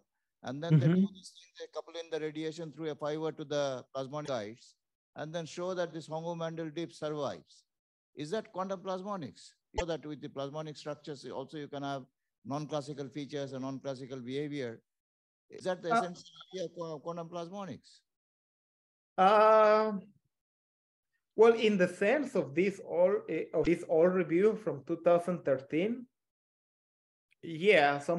and then mm -hmm. they, mm-hmm. they couple in the radiation through a fiber to the plasmonic guides and then show that this hongo mandel dip survives is that quantum plasmonics that with the plasmonic structures, also you can have non-classical features and non-classical behavior. that the uh, essence of quantum plasmonics? Uh, well, in the sense of this all eh, this all review from 2013, yeah, some